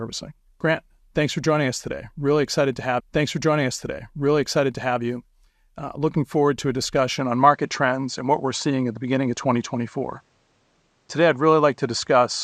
Servicing. Grant, thanks for joining us today. Really excited to have you. Uh, looking forward to a discussion on market trends and what we're seeing at the beginning of 2024. Today, I'd really like to discuss